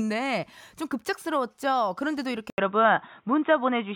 몰랐는데 좀 급작스러웠죠. 그런데도 이렇게 여러분 문자